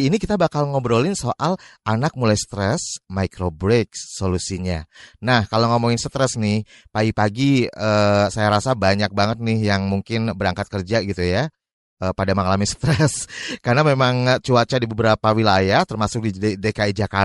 ini kita bakal ngobrolin soal anak mulai stres, micro breaks solusinya. Nah, kalau ngomongin stres nih, pagi-pagi eh, saya rasa banyak banget nih yang mungkin berangkat kerja gitu ya Eh, pada mengalami stres karena memang cuaca di beberapa wilayah termasuk di DKI Jakarta